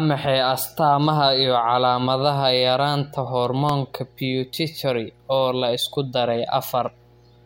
maxay calaamadaha iyo calaamadaha yaraanta hormoonka Pituitary, oo la isku daray afar?